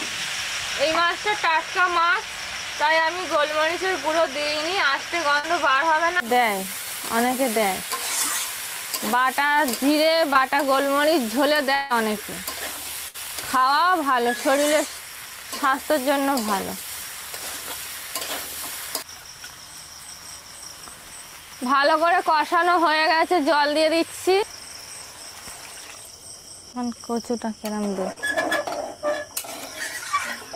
এই মাছটা টাটকা মাছ তাই আমি গোলমরিচের গুঁড়ো দিইনি আজকে গন্ধ বার হবে না দেয় অনেকে দেয় বাটা জিরে বাটা গোলমরিচ ঝোলে দেয় অনেকে খাওয়া ভালো শরীরের স্বাস্থ্যের জন্য ভালো ভালো করে কষানো হয়ে গেছে জল দিয়ে দিচ্ছি কচুটা কেরাম দেয়